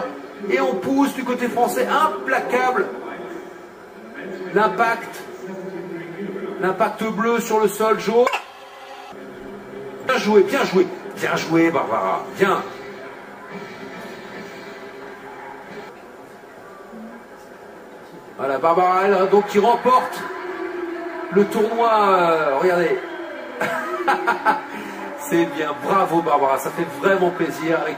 et on pousse du côté français, implacable. L'impact, l'impact bleu sur le sol jaune. Bien joué, bien joué, bien joué Barbara, bien. Voilà, ah, Barbarella hein, donc qui remporte le tournoi. Euh, regardez. C'est bien, bravo Barbara, ça fait vraiment plaisir avec